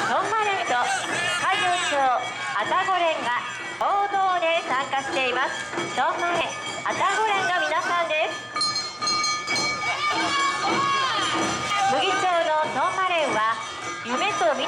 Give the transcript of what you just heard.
トンマレンと海洋町愛宕連が合同で参加していますトンマレン愛宕連の皆さんです麦町のトンマレンは夢と